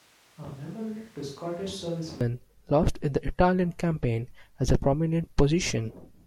A memorial to Scottish servicemen lost in the Italian campaign has a prominent position.